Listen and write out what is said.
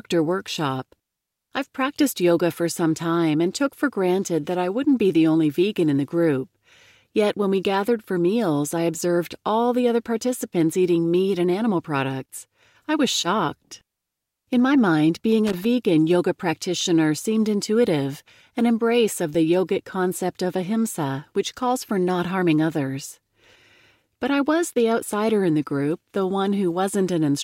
workshop. I've practiced yoga for some time and took for granted that I wouldn't be the only vegan in the group. Yet when we gathered for meals, I observed all the other participants eating meat and animal products. I was shocked. In my mind, being a vegan yoga practitioner seemed intuitive, an embrace of the yogic concept of ahimsa, which calls for not harming others. But I was the outsider in the group, the one who wasn't an